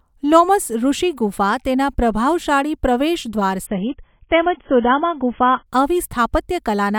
લોમસઋષિ ગુફા તેના પ્રભાવશાળી પ્રવેશદ્વાર સહિત તેમજ સુદામા ગુફા આવી સ્થાપત્યકલાના